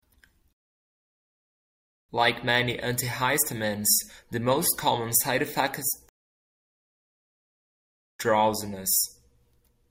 Like many antihistamines, the most common side effect is drowsiness.